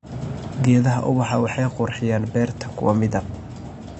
Geedaha ubaxa waxay qurxiyaan beerta kwa midab.